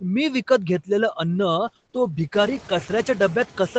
मी विकत घेतलेलं अन्न तो भिकारी कचऱ्याच्या डब्यात कसं